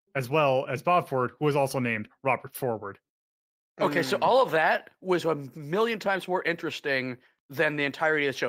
as well as Bob Forward, who was also named Robert Forward. Okay, so hmm. all of that was a million times more interesting than the entirety of the show.